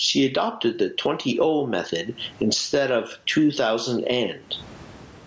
She adopted the 'twenty-oh' method instead of 'two-thousand-and'.